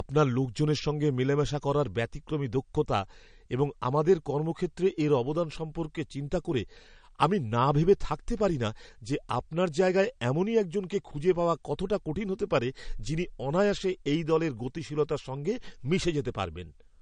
আপনার লোকজনের সঙ্গে মেলামেশা করার ব্যতিক্রমী দক্ষতা এবং আমাদের কর্মক্ষেত্রে এর অবদান সম্পর্কে চিন্তা করে, আমি না ভেবে থাকতে পারি না যে আপনার জায়গায় এমনই একজনকে খুঁজে পাওয়া কতটা কঠিন হতে পারে যিনি অনায়াসে এই দলের গতিশীলতার সঙ্গে মিশে যেতে পারবেন।